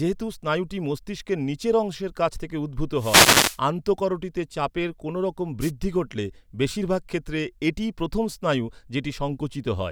যেহেতু স্নায়ুটি মস্তিষ্কের নীচের অংশের কাছ থেকে উদ্ভূত হয়, আন্তঃকরোটিতে চাপের কোনোরকম বৃদ্ধি ঘটলে বেশিরভাগ ক্ষেত্রে এটিই প্রথম স্নায়ু, যেটি সংকুচিত হয়।